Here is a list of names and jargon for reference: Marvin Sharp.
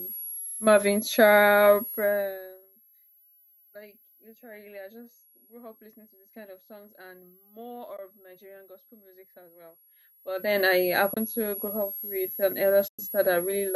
Marvin Sharp, um, like literally, I just grew up listening to this kind of songs and more of Nigerian gospel music as well. But then I happened to grow up with an elder sister that really